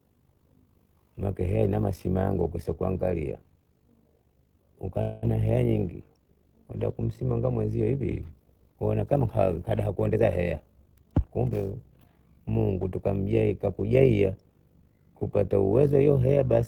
make hea ina masimango ukose kuangalia ukanahea nyingi ukkamsimanga mwenzio hivihivi ukaona kadahakonda hea kumbe tu Mungu kakujaia kupata uwezo hiyo hea basi